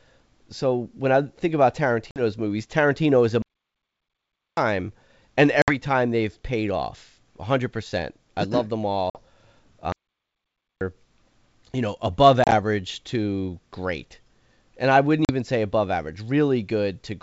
so when I think about Tarantino's movies, Tarantino is a time, and every time they've paid off, hundred percent. I love them all. Um, they're you know above average to great, and I wouldn't even say above average, really good to